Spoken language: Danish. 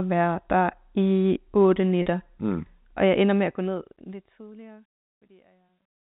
at være der i 8 nætter. Mm. Og jeg ender med at gå ned lidt tidligere, fordi jeg